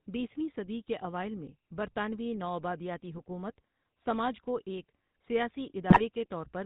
بیسویں صدی کے اوائل میں برطانوی نوآبادیاتی حکومت سماج کو ایک سیاسی ادارے کے طور پر